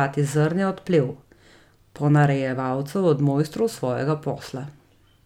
zrnja od plev, ponarejevalcev od mojstrov svojega posla.